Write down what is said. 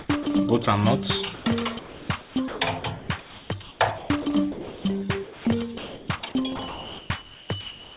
both are nuts